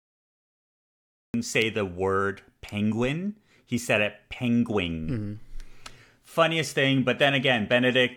say the word penguin he said it penguin mm-hmm. funniest thing but then again benedict